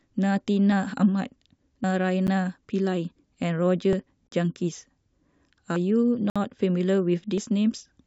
Ahmad Naraina Pillai and Roger Jenkins are you not familiar with these names